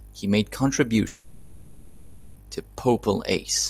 he made contributions to Popol Ace.